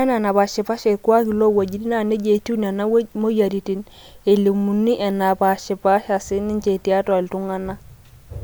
enaa enapaashipaashe irkuaaki loowuejitin naa neija etiu nena mweyiaritin elimuni epaashipaasha siininje tiatwa iltung'anak